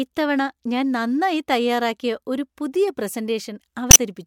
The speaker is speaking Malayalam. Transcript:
ഇത്തവണ ഞാൻ നന്നായി തയ്യാറാക്കിയ ഒരു പുതിയ പ്രസന്‍റേഷൻ അവതരിപ്പിച്ചു.